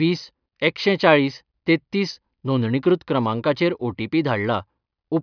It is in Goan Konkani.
वीस एकशें चाळीस तेत्तीस नोंदणीकृत क्रमांकाचेर ओटीपी धाडला,